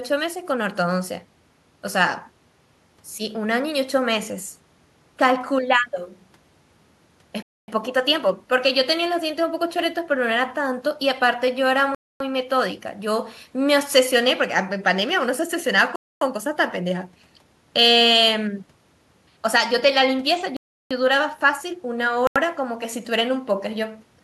ocho meses con ortodoncia. O sea, sí, un año y ocho meses. Calculado. Es poquito tiempo, porque yo tenía los dientes un poco choretos, pero no era tanto, y aparte yo era muy metódica. Yo me obsesioné, porque ah, en pandemia uno se obsesionaba con cosas tan pendejas. Em, o sea, yo te la limpieza, yo duraba fácil una hora, como que si tú eres en un póker. Yo,